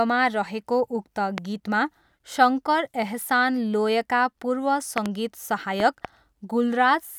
रहेको उक्त गीतमा शङ्कर एहसान लोयका पूर्व सङ्गीत सहायक गुलराज